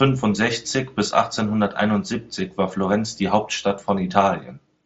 achtzehnhundertfünfundsechzig bis achtzehnhunderteinundsiebzig war Florenz die Hauptstadt von Italien.